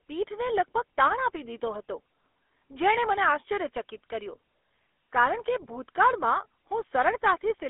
પીઠને લગભગ તાણ આપી દીધો હતો, જેણે મને આશ્ચર્યચકિત કર્યો કારણ કે ભૂતકાળમાં હું સરળતાથી